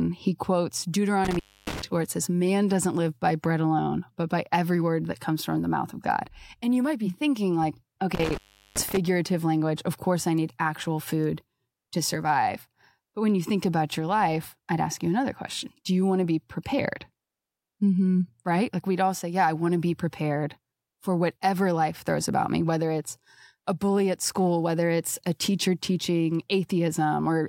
he quotes Deuteronomy where it says, Man doesn't live by bread alone, but by every word that comes from the mouth of God. And you might be thinking, like, okay, figurative language. Of course, I need actual food to survive. But when you think about your life, I'd ask you another question Do you want to be prepared? Mm-hmm. Right? Like, we'd all say, Yeah, I want to be prepared for whatever life throws about me, whether it's a bully at school, whether it's a teacher teaching atheism or